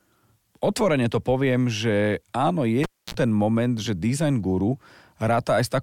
Otvorene to poviem, že áno, je ten moment, že design guru ráta aj s takou